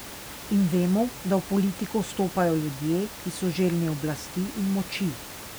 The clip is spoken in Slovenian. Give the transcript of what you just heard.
In vemo, da v politiko stopajo ljudje, ki so željni oblasti in moči.